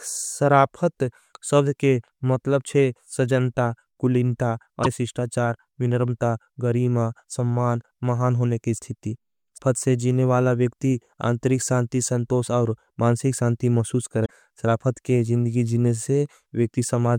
सराफत सब्द के मतलब छे सजनता कुलिनता शिष्टाचार। मिनरमता गरीमा सम्मान महान होने के स्थिती स्राफत से जीने। वाला वेक्ति आंतरिक सांति संतोस और मानसिक सांति मसूस। स्राफत के जिन्दिगी जीने से वेक्ति समाद